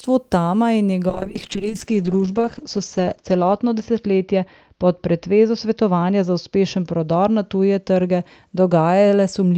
Tama in njegovih hčerinskih družbah so se celotno desetletje pod pretvezo svetovanja za uspešen prodor na tuje trge dogajale